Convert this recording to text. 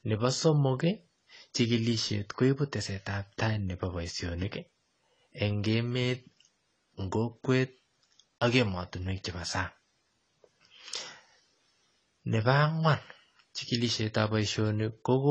nebo somok kii chikilishet koibu tesetab tai nebo boishonik en emet, en kokwet ak emotunwek chebo sang. Nebo angwan chikilishetab boishoni